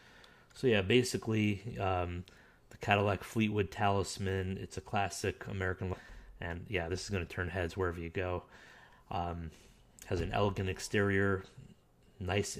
So yeah, basically, um, the Cadillac Fleetwood Talisman. It's a classic American and yeah, this is going to turn heads wherever you go. Um, has an elegant exterior, nice